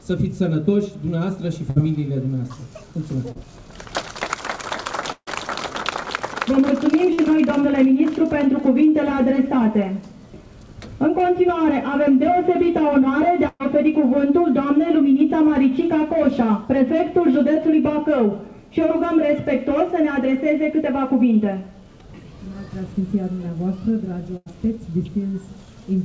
să fiți sănătoși dumneavoastră și familiile dumneavoastră. Mulțumesc! Vă mulțumim și noi, domnule ministru, pentru cuvintele adresate. În continuare, avem deosebită onoare de a-i oferi cuvântul doamnei Luminița Maricica Coșa, prefectul județului Bacău, și o rugăm respectos să ne adreseze câteva cuvinte. Transmisia dumneavoastră, dragi oaspeți, distinți